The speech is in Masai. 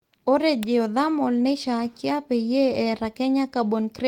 ore geothermal neishankia peyie eeta kenya carbon